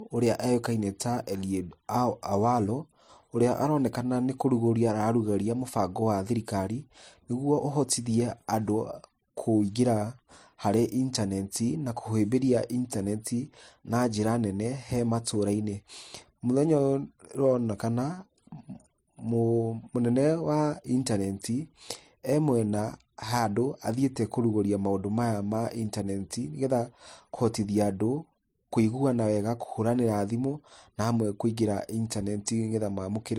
ũrĩa ũĩkaine ta Eliud Awalo ũrĩa aronekana nĩ kũrugũria ararugũria mũbango wa thirikari, nĩguo ũhotithie andũ kũingĩra harĩ intaneti na kũhĩmbĩria intaneti na njĩra nene he matũũra-inĩ. Mũthenya ũyũ nĩ ũronekana, mũnene wa intaneti, ee mwena handũ athiĩte kũrugũria maũndũ maya ma intaneti, nĩgetha kũhotithia andũ, kũiguana wega kũhũranĩra thimũ, na amwe kũingĩra intaneti nĩgetha maamũkĩre